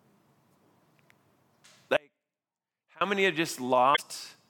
Like, many are just lost